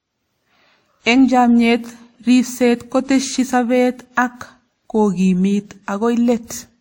Eng chomyet, ribset, koteshi sobet ak kokimiit agoi let."